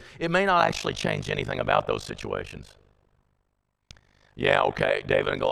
it may not actually change anything about those situations. Yeah, okay, David and